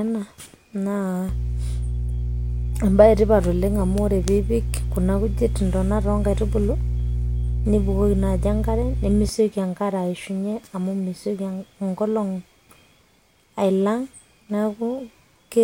ena naa ebae etipat oleng amu ore pee ipik kuna kujit, intonat oonkaitubulu, nibukoki naaji enkare, nemesioki enkare aishunye, amu mesioki enkolong' ailang',neeku